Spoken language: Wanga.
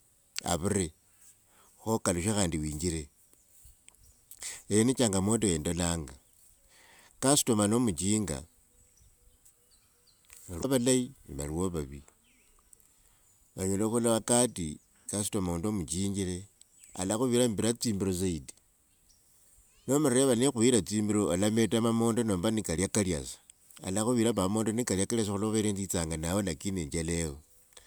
avire kho kalushe khandi winjire. Eyo ni changamoto ye ndolanga. Customer no muchinga valiwo valeyi valiwo vavi, onyela khulola wakati customer undi omchinjre alakhuvira tsimbiro zaidi nomreva nekhuira tsimbiro olameta mamondo nomba ni kalya kalya vutsa, alakhuvira mamondo ni kalya kalya sikhulola mwe nzitsanga nawe lakini njereve,